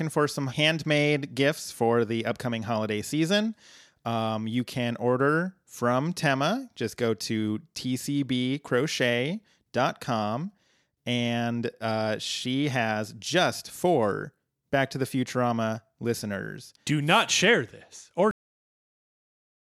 for some handmade gifts for the upcoming holiday season, um, you can order from Tema. Just go to tcbcrochet.com. And uh, she has just for Back to the Futurama listeners. Do not share this. Or